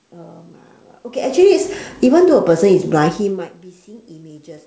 oh my god okay actually it's even though a person is blind he might be seeing images